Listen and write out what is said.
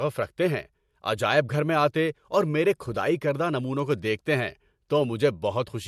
شغف رکھتے ہیں، عجائب گھر میں آتے اور میرے کھدائی کردہ نمونوں کو دیکھتے ہیں تو مجھے بہت خوشی